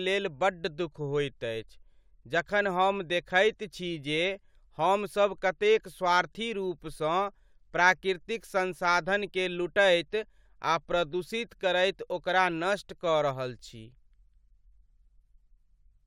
लेल बड्ड दुख होइत अछि जखन हम देखैत छी जे हमसभ कतेक स्वार्थी रूपसँ प्राकृतिक संसाधनकेँ लूटैत आ प्रदूषित करैत ओकरा नष्ट कऽ रहल छी।